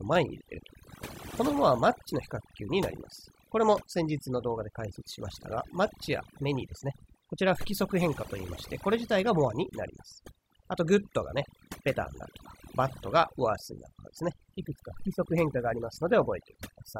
前に入れてると。このモはマッチの比較級になります。これも先日の動画で解説しましたが、マッチやメニーですね。こちら不規則変化と言いまして、これ自体がモアになります。あと、good がね、ベターになるとか、バットがワースになるとかですね。いくつか不規則変化がありますので覚えておいてくださ